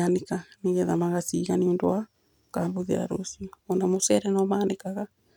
nĩgetha maciga nĩũndũ wa gũkahũthĩra rũciũ. Ona mũcere nomanĩkaga,